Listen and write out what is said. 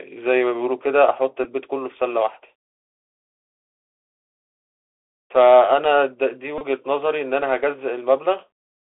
زي ما بيقولوا كده أحط البيت كله في سلة واحدة فانا د- دي وجهة نظري ان انا هجزء المبلغ